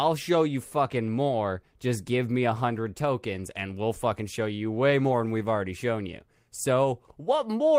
I'll show you fucking more. Just give me a hundred tokens and we'll fucking show you way more than we've already shown you. So, what more